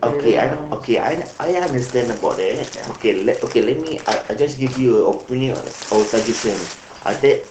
okay I okay I I understand about that okay let okay let me I I just give you a opening or a suggestion I tell